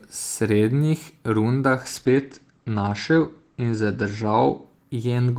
srednjih rundah spet našel in zadržal Jengojana.